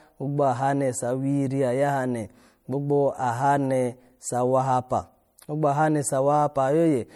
gbogbo ahane sawihiri ayahane, gbogbo ahane sawahapa, gbogbo ahane sawahapa ayoye